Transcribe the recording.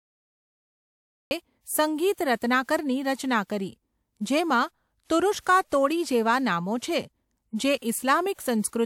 સંગીત રત્નાકરની રચના કરી, જેમાં તુરુષ્કા તોડી જેવા નામો છે, જે ઇસ્લામિક સંસ્કૃતિના